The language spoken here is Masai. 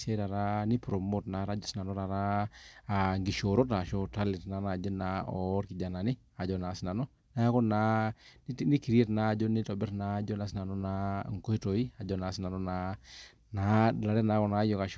enasiai nipromote taata nkishorot ashu talent oo irkijanani neeku nitobirr nkoitoi nadalare Kuna ayiok ashu